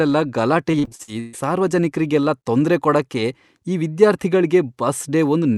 ಗಲಾಟೆ ಎಬ್ಸಿ ಸಾರ್ವಜನಿಕ್ರಿಗೆಲ್ಲ ತೊಂದ್ರೆ ಕೊಡಕ್ಕೆ ಈ ವಿದ್ಯಾರ್ಥಿಗಳ್ಗೆ ಬಸ್ ಡೇ ಒಂದ್